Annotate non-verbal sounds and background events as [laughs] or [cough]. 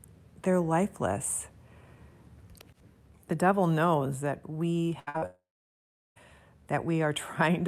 they're lifeless. The devil knows that we have that we are [laughs] trying